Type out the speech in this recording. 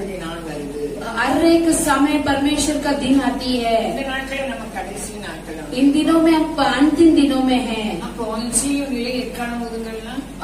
नाड़ हर एक समय परमेश्वर का दिन आती है इन दिनों में अब अंतिम दिनों में है